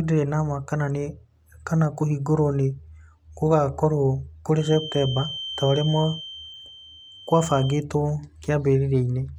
ndĩrĩ na ma kana kũhingũrwo nĩ gũgakorũo kũrĩ Septemba ta ũrĩa kwabangĩtwo kĩambĩrĩriainĩ.